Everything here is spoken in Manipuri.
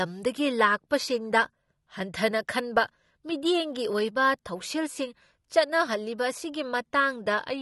ꯂꯝꯗꯒꯤ ꯂꯥꯛꯄꯁꯤꯡꯗ ꯍꯟꯊꯅ ꯈꯟꯕ ꯃꯤꯠꯌꯦꯡꯒꯤ ꯑꯣꯏꯕ ꯊꯧꯁꯤꯜꯁꯤꯡ ꯆꯠꯅꯍꯜꯂꯤꯕ ꯑꯁꯤꯒꯤ ꯃꯇꯥꯡꯗ